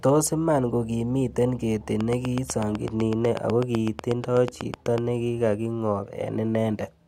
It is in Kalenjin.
Tos' imaan kogii miten ketit nekiisaang'iniine ag'oo kiitindo chiito nekigaki ng'oob eng' inendet